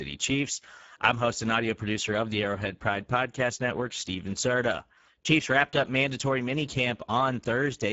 City Chiefs. I'm host and audio producer of the Arrowhead Pride Podcast Network, Steven Serta. Chiefs wrapped up mandatory minicamp on Thursday.